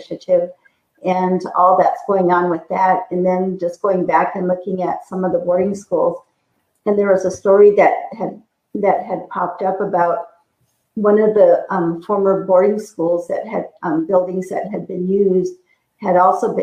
initiative and all that's going on with that. And then just going back and looking at some of the boarding schools and there was a story that had that had popped up about one of the um, former boarding schools that had um, buildings that had been used had also